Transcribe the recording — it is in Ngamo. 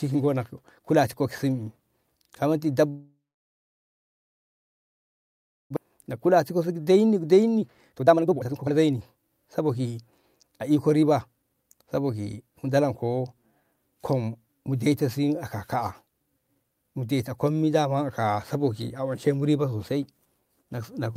ki ngo nak kulatiko ki sim'i daman na kulatak si dayinni dayinni to daman ndu bota si ka kola zaini saboki a eko riba saboki mu dalanko kom mu bota si a kaa ka'a mu bota sim saboda dama a onshe mu riba sosai